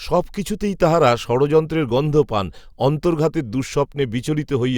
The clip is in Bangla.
সব কিছুতেই তাঁহারা ষড়যন্ত্রের গন্ধ পান, অন্তর্ঘাতের দুঃস্বপ্নে বিচলিত হইয়া